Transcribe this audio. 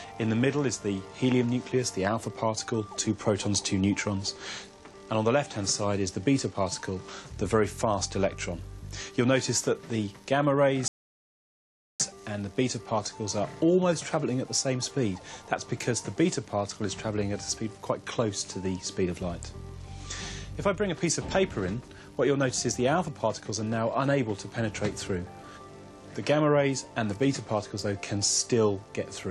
In the middle is the helium nucleus, the alpha particle, two protons, two neutrons. And on the left-hand side is the beta particle, the very fast electron. You'll notice that the gamma rays and the beta particles are almost travelling at the same speed. That's because the beta particle is travelling at a speed quite close to the speed of light. If I bring a piece of paper in, what you'll notice is the alpha particles are now unable to penetrate through. The gamma rays and the beta particles, though, can still get through.